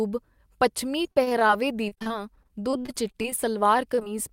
ਪੱਛਮੀ ਪਹਿਰਾਵੇ ਦੀ ਥਾਂ ਦੁੱਧ-ਚਿੱਟੀ ਸਲਵਾਰ-ਕਮੀਜ਼